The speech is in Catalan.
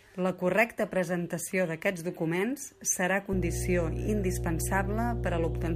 La correcta presentació d'aquests documents serà condició indispensable per a